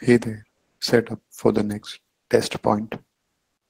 He then set up for the next test point.